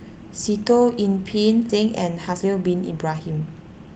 Sitoh Yih Pin Seng and Haslir Bin Ibrahim